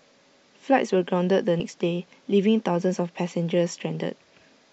flights were grounded the next day leaving thousands of passengers stranded